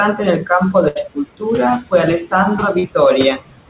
en el campo de la escultura fue Alessandro Vittoria.